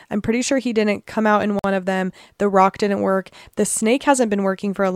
I'm pretty sure he didn't come out in one of them. The rock didn't work. The snake hasn't been working for a